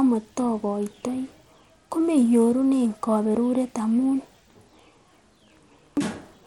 kamataogoitoi komaninyorunen koberuret amun